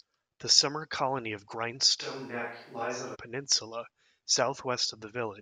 The summer colony of Grindstone Neck lies on a peninsula southwest of the village.